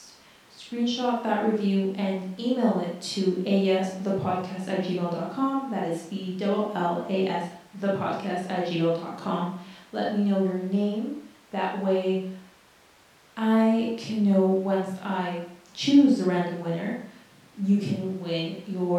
screenshot that review, and email it to ellasthepodcast at gmail.com. That is E L L A S the podcast at gmail.com. Let me know your name. That way I can know once I choose the random winner, you can win your